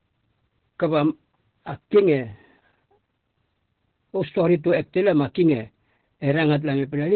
kaba a king e, bu stori tu akti lam a king e ranga tala me poeiena, alie